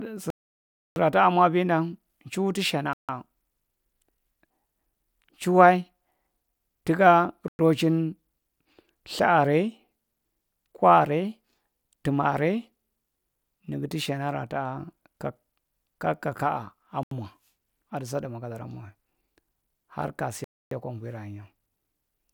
tdum siraa taamwa vida chuhuti shanna’a chuwhwa tuka rochin ltha arrae, ku arrae, tumma arrae nigi ti shana ra tab kaa kakaka’ah ammwa adu sa- damwa kadarmmwae har kasiyaka uvvira ahin’nta.